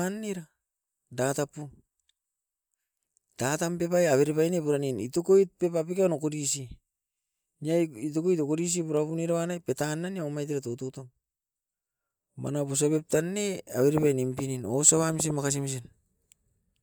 era, datapu. Datam pep ai avere pai ne puranin itokoit pep apikan okudisi, niai itokui toko risiu purapun era nai petana ne omait teio tututap. Manap buso pep tan ne avere pai nimpinin osoam misim makasi misim.